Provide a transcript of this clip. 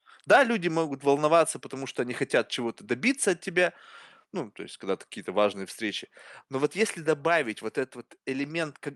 Да, люди могут волноваться, потому что они хотят чего-то добиться от тебя, ну, то есть, когда какие-то важные встречи. Но вот если добавить вот этот вот элемент, как,